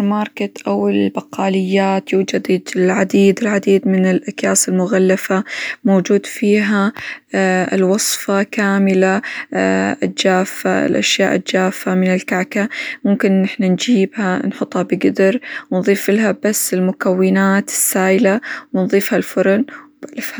بالسوبرماركت، أو البقاليات يوجد العديد العديد من الأكياس المغلفة موجود فيها الوصفة كاملة ، -الجافة- الأشياء الجافة من الكعكة ممكن إن إحنا نجيبها نحطها بقدر، ونظيف لها بس المكونات السايلة، ونظيفها الفرن، وبألف